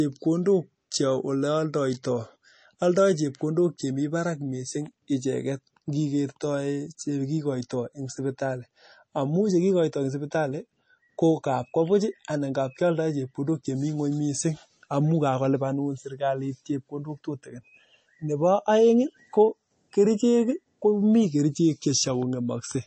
chepkondok oleoldoytoo aldai chepkondok chemii barak missing ngikeretoi chekikotoi eng sipitalishek neboo aeng ii ko kerichek komii